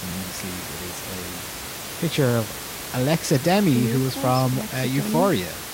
from Indie Sleaze. It is a picture of Alexa Demie, who was from uh, Euphoria.